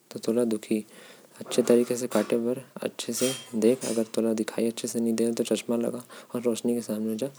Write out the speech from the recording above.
अच्छे से